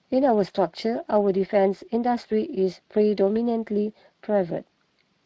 in our structure our defence industry is predominantly private